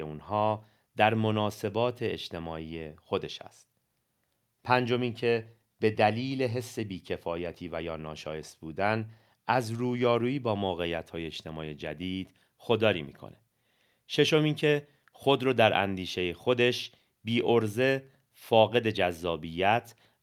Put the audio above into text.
اونها در مناسبات اجتماعی خودش است پنجمین که به دلیل حس بیکفایتی و یا ناشایست بودن از رویارویی با موقعیت های اجتماعی جدید خودداری میکنه این که خود رو در اندیشه خودش بی ارزه فاقد جذابیت